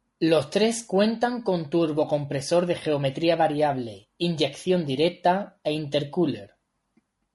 Los tres cuentan con turbocompresor de geometría variable, inyección directa e intercooler.